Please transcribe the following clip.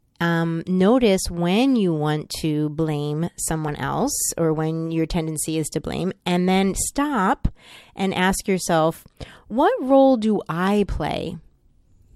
um, notice when you want to blame someone else or when your tendency is to blame, and then stop and ask yourself, what role do I play